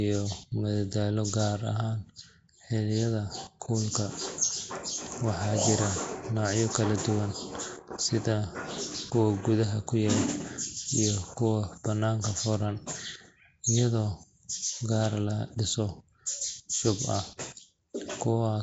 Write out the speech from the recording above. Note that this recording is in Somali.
iyo madadaalo gaar ahaan xilliyada kulka. Waxaa jira noocyo kala duwan sida kuwa gudaha ku yaal iyo kuwa banaanka furan, iyadoo qaar laga dhiso shub ah, kuwo